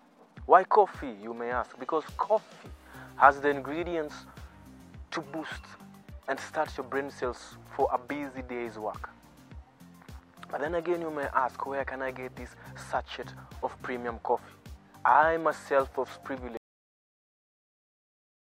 Why coffee, you may ask? Because coffee has the ingredients to boost and start your brain cells for a busy day's work. But then again, you may ask, where can I get this sachet of premium coffee? I myself was privileged